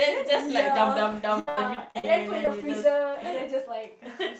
then ya ya and then put in the freezer and then just like